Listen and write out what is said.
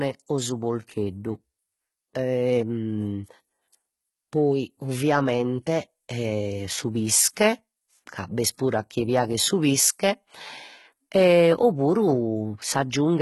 o su porcheddu poi ovviamente e su pische, ca b'est puru a chie piaghet su pische e o puru s'aggiunghet